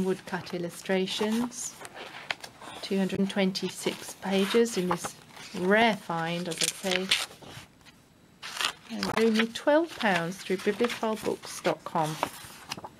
woodcut illustrations, 226 pages in this rare find, as I say. And it's only £12 through bibliophilebooks.com.